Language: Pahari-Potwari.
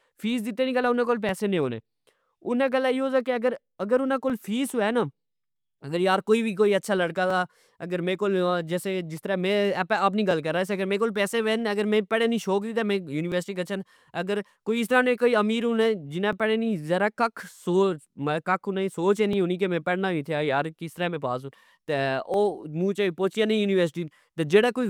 فیس دتے نی گلہ انا کول پیسے نی ہونے انا گلہ یو سا کہ اگر انا کول فیس ہووہ نا اگر کوئی وی اچھا لڑکا سا اگر میرے کول ,اگر میں آپنی گل کرہ میرے کول پیسے وین نا اگر میں پڑن نی شوق وچ یونیورسٹی گچھا اگر کوئی اس طرع نے کوئی امیر ہونے جنا پڑے نی ذرا ککھ سوچ ہی نی ہونی کہ یار میں پڑنا وی تھیا یار کس طرع میں پاس ہو تہ او موں چائی پوچی جانے یونیورسٹی تہ جیڑا کوئی